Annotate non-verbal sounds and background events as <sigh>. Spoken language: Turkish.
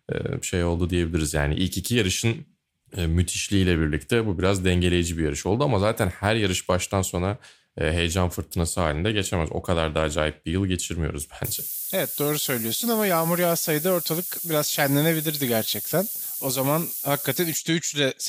e, şey oldu diyebiliriz. Yani ilk iki yarışın e, müthişliğiyle birlikte bu biraz dengeleyici bir yarış oldu ama zaten her yarış baştan sona e, heyecan fırtınası halinde geçemez. O kadar da acayip bir yıl geçirmiyoruz <laughs> bence. Evet doğru söylüyorsun ama yağmur yağsaydı ortalık biraz şenlenebilirdi gerçekten. O zaman hakikaten 3'te 3 ile